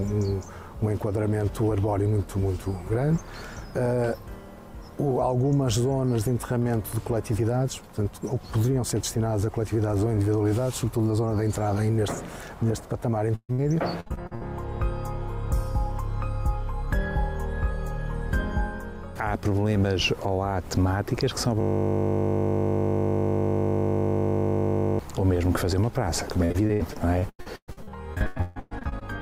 um, um enquadramento arbóreo muito, muito grande. Uh, algumas zonas de enterramento de coletividades, portanto, ou que poderiam ser destinadas a coletividades ou individualidades, sobretudo na zona da entrada e neste, neste patamar intermédio. há problemas ou há temáticas que são o mesmo que fazer uma praça, como é evidente, não é?